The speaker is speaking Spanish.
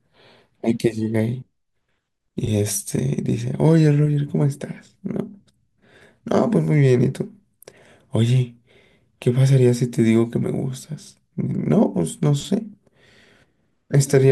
Hay que llega ahí. Y este dice, oye Roger, ¿cómo estás? No, no, pues muy bien, ¿y tú? Oye, ¿qué pasaría si te digo que me gustas? No, pues no sé. Estaría